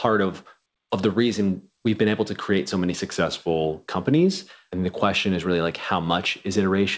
part of of the reason we've been able to create so many successful companies. And the question is really like how much is iteration